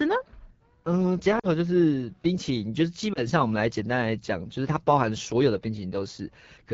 呢？嗯，吉他头就是冰淇淋，就是基上我们来简单来讲，就是它包含所有的冰淇淋都是，可